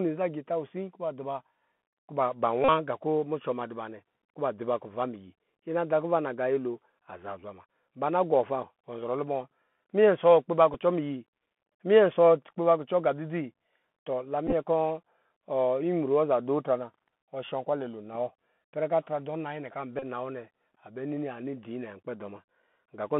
wini nza agita wisi kɔ ba duba ba nwa gan kɔ mucɔ ma duba nɛ kɔ ba dzi ba kuva miyi, ina da kuva naga nyɛlo aza zwa muna ba na gɔ fa anɔ lubɔ, minyɛ nsɔ ba kpi ba kucɔ miyi? Minyɛ nsɔ kpiba kucɔ aga dzi dzi tɔ la minyɛ kɔ imru wɔ za dɔ atra na la shɔ nkwalɛ lo nnawɔ ipɛrɛ kɔ atra andɔ nna yɛnɛ kɔ anbɛ nnawɔ nɛ anbɛ nini adii nɛ an kpɛ dɔ muna nga